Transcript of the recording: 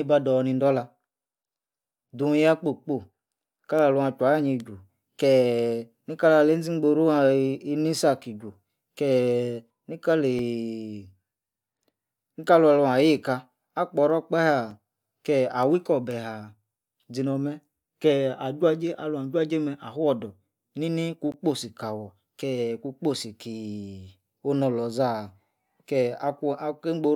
bah dor-ni dor- lah dun-yah kpo-kpo, kala-luan chwua-inyia iju, keeeh nika-lalei-zi-ingboru ee inisi aki-ju, keeeh nika lili, ikala-luan yeika. akporor-okpahe? Keeh awi-kor bahe? zinor-meh, keh-ajuajei-aluan-juajei meh afuor ohorlazah? keh ikwone, aki- ingborone